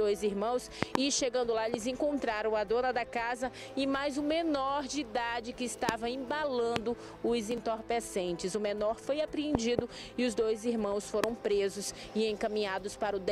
dois irmãos e chegando lá, eles encontraram a dona da casa e mais um menor de idade que estava embalando os entorpecentes. O menor foi apreendido e os dois irmãos foram presos e encaminhados para o